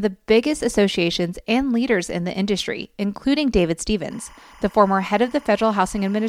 the biggest associations and leaders in the industry, including David Stevens, the former head of the Federal Housing